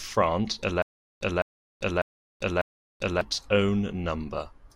France elects its own number.